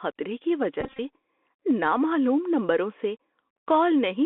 خطرے کی وجہ سے نامعلوم نمبروں سے کال نہیں